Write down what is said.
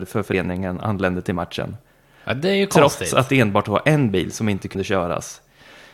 för föreningen anlände till matchen. Ja, det är ju Trots konstigt. att det enbart var en bil som inte kunde köras.